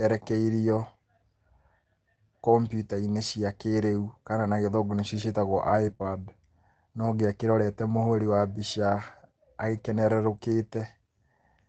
makĩerekeirio kombiuta-inĩ cia kĩrĩu kana na Gĩthũngũ nĩcio twĩtaga ipad na ũngĩ akĩrorete mũhũri wa mbica agĩkenerũrũkĩte.